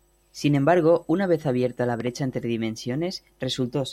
Sin embargo, una vez abierta la brecha entre dimensiones, resultó ser